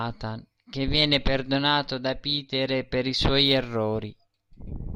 Nathan, che viene perdonato da Peter per i suoi errori.